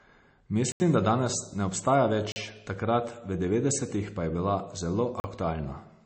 Mislim, da danes ne obstaja več, takrat, v devetdesetih, pa je bila zelo aktualna.